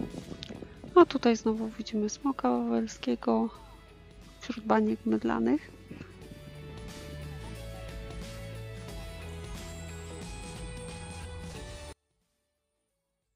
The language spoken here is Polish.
A no tutaj znowu widzimy smoka wawelskiego wśród baniek mydlanych.